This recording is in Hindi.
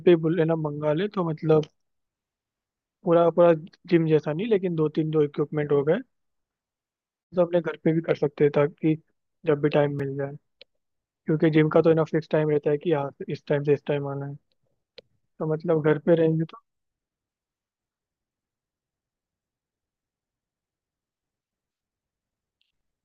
पे ही बुल- है ना मंगा ले तो मतलब पूरा पूरा जिम जैसा नहीं लेकिन दो तीन जो इक्विपमेंट हो गए तो अपने घर पे भी कर सकते हैं ताकि जब भी टाइम मिल जाए क्योंकि जिम का तो है ना फिक्स टाइम रहता है कि यहाँ से इस टाइम से इस टाइम आना है तो मतलब घर पे रहेंगे तो